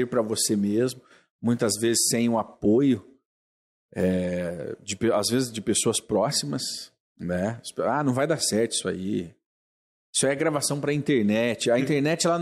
para você mesmo, muitas vezes sem o apoio, é, de, às vezes de pessoas próximas, né? Ah, não vai dar certo isso aí. Isso aí é gravação para internet. A hum. internet ela